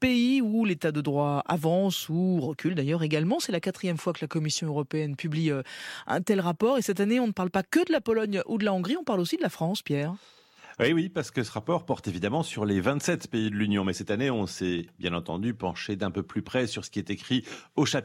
pays où l'état de droit avance ou recule d'ailleurs également. C'est la quatrième fois que la Commission européenne publie euh, un tel rapport. Et cette année, on ne parle pas que de la Pologne ou de la Hongrie, on parle aussi de la France, Pierre. Oui, eh oui, parce que ce rapport porte évidemment sur les 27 pays de l'Union. Mais cette année, on s'est bien entendu penché d'un peu plus près sur ce qui est écrit au